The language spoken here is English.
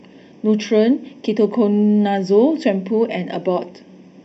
Nutren Ketoconazole Shampoo and Abbott